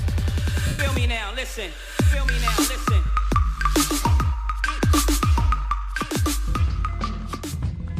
Feel me now, listen.